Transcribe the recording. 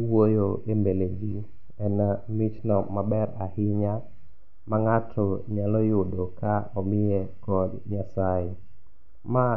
wuoyo e mbele ji en michno maber ahinya ma ng'ato nyalo yudo ka omiye kod Nyasaye. Ma